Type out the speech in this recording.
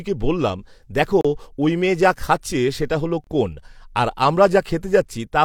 বললাম , "দেখো ঐ মেয়ে যা খাচ্ছে সেটা হলো কোণ আর আমরা যা খেতে যাচ্ছি তা